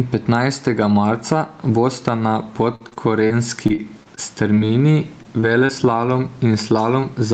petnajstega marca bosta na podkorenski strmini veleslalom in slalom